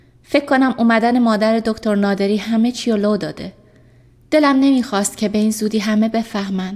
فکر کنم اومدن مادر دکتر نادری همه چی لو داده. دلم نمیخواست که به این زودی همه بفهمن